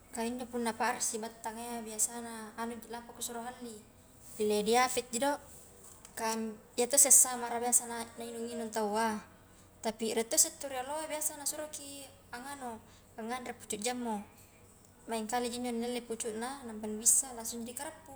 Kah injo punna parisi battanga iya biasana anuji lampa kusuro halli ile diapetji do, kah iyatosse samara biasa na nainung-inung taua, tapi rie tosse tau rioloa iya biasa nasuroki anganu anganre pucu jammu maing kaleji injo nialle pucuna nampa nimissa langsungji nikarappu,